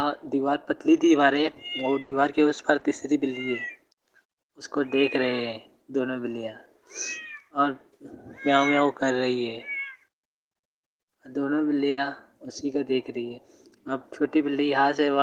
दीवार पतली दीवार है वो दीवार के उस पर तीसरी बिल्ली है उसको देख रहे हैं दोनों बिल्लियाँ और म्याऊ म्याऊ कर रही है दोनों बिल्लियाँ उसी को देख रही है अब छोटी बिल्ली यहाँ से